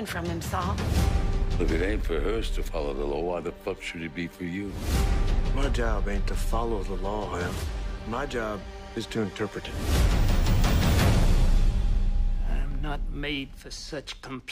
from him, Sol. If it ain't for Hearst to follow the law, why the fuck should it be for you? My job ain't to follow the law, Em. My job is to interpret it. I'm not made for such